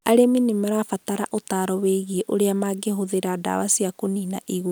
Arĩmi nĩ mabataraga ũtaaro wĩgiĩ ũrĩa mangĩhũthĩra ndawa cia kũnĩina